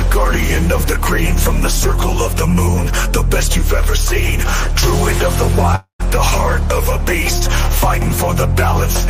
green from the circle of the moon The best you've ever seen Druid of the wild with the heart of a beast Fighting for the balance,